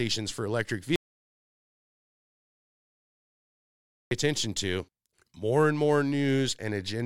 stations for electric attention to. More and more news and agenda